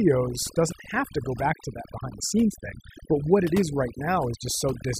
studios doesn't have to go back to that behind the scenes thing, but what it is right now is just so